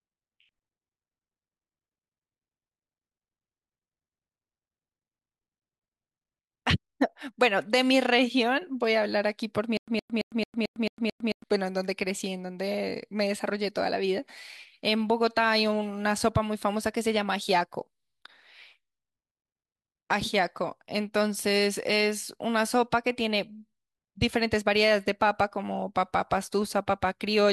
Bueno, de mi región, voy a hablar aquí por mi bueno, en donde crecí, en donde me desarrollé toda la vida. En Bogotá hay una sopa muy famosa que se llama ajiaco. ajiaco. Entonces es una sopa que tiene diferentes variedades de papa, como papa pastusa, papa criolla,